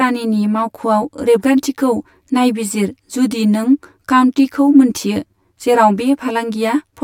केरानिनि मावख'आव रेबगान्थिखौ नायबिजिर जुदि नों काउन्टीखौ मोनथियो, जेराव बे फालांगिया